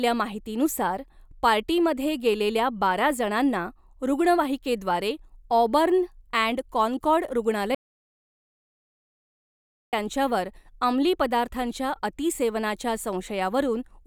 माहितीनुसार, पार्टीमध्ये गेलेल्या बारा जणांना रुग्णवाहिकेद्वारे ऑबर्न अॅण्ड कॉनकॉर्ड रुग्णालयात त्यांच्यावर अमली पदार्थांच्या अतिसेवनाच्या संशयावरून